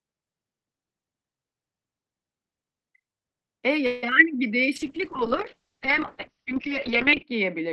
E yani bir değişiklik olur. Hem çünkü yemek yiyebilirsin